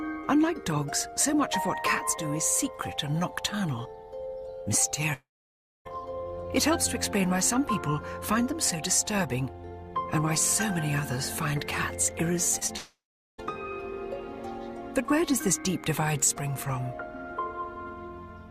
Unlike dogs, so much of what cats do is secret and nocturnal, mysterious. It helps to explain why some people find them so disturbing and why so many others find cats irresistible. But where does this deep divide spring from?